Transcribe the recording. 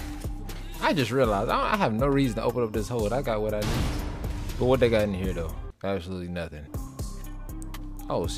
I just realized I, I, have no reason to open up this hole. I got what I need. But what they got in here though? Absolutely nothing. Oh